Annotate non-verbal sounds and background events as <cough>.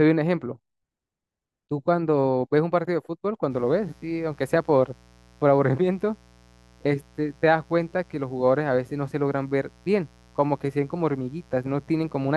doy un ejemplo. Tú cuando ves un partido de fútbol, cuando lo ves, sí, aunque sea por, por aburrimiento, <laughs> este, te das cuenta que los jugadores a veces no se logran ver bien, como que se ven como hormiguitas, no tienen como unas